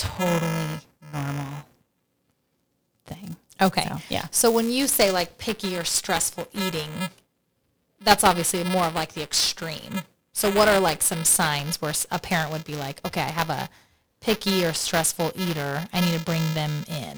totally normal thing. Okay. So, yeah. So when you say like picky or stressful eating, that's obviously more of like the extreme. So what are like some signs where a parent would be like, okay, I have a picky or stressful eater. I need to bring them in.